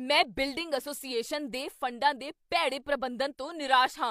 ਮੈਂ building association ਦੇ ਫੰਡਾਂ ਦੇ ਭੈੜੇ ਪ੍ਰਬੰਧਨ ਤੋਂ ਨਿਰਾਸ਼ ਹਾਂ।